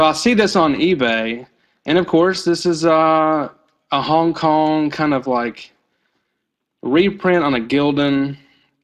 I see this on eBay, and of course, this is uh, a Hong Kong kind of like reprint on a Gildan.